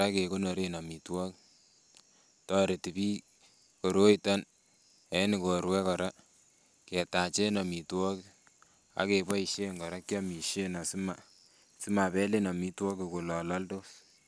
kekonoren amitwogik, toreti piik koroiton en igorwek kora ketachen amitwogik, ak keboisien kora kyamisien si mabelin amitwogik olololdos.